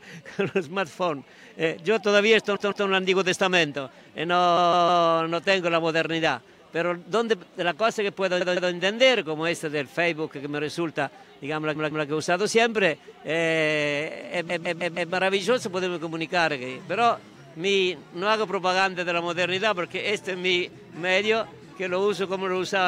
el smartphone. yo todavía estoy en el Antiguo Testamento, no, no tengo la modernidad pero donde la cosa que puedo entender, como esta del Facebook, que me resulta, digamos, la que he usado siempre, es maravilloso poderme comunicar. Pero no hago propaganda de la modernidad porque este es mi medio que lo uso como lo usaba